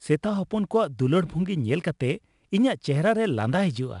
ᱥᱮᱛᱟ ᱦᱚᱯᱚᱱ ᱠᱚᱣᱟᱜ ᱫᱩᱞᱟᱹᱲ ᱵᱦᱝᱜᱤ ᱧᱮᱞ ᱠᱟᱛᱮ ᱤᱧᱟᱹᱜ ᱪᱮᱦᱮᱨᱟ ᱨᱮ ᱞᱟᱸᱫᱟ ᱦᱤᱡᱩᱜᱼᱟ